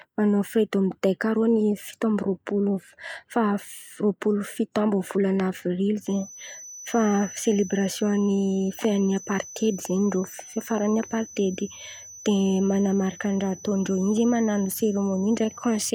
manao fety mideka irô ny fito amby rôapolo faha rôampolo fito amby ny volana avrily zen̈y. Fa selebrasion ny fain an'ny party zen̈y irô fain an'ny partety eky dia man̈amarika ràha ataondrô in̈y zen̈y man̈ano seremôny ndraiky konsera